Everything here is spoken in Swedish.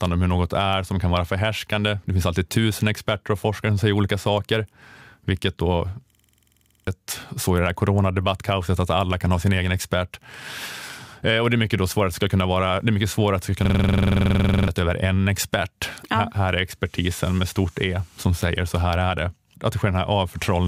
om hur något är som kan vara förhärskande. Det finns alltid tusen experter och forskare som säger olika saker, vilket då varit så i det här coronadebattkaoset, att alla kan ha sin egen expert. Eh, och det är mycket svårare att det ska kunna vara, det det ska kunna över en expert. Ja. Här är expertisen med stort E som säger så här är det. Att det sker den här avförtrollningen